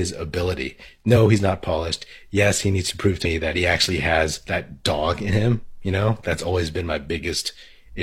ability. No, he's not polished. Yes, he needs to prove me that he actually has that dog him. You know, that's always been my biggest